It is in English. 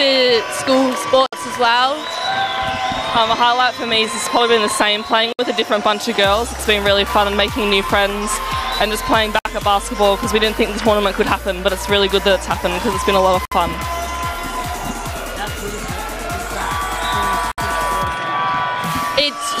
for school sports as well. Um, a highlight for me has probably been the same, playing with a different bunch of girls. It's been really fun and making new friends and just playing back at basketball because we didn't think the tournament could happen, but it's really good that it's happened because it's been a lot of fun. It's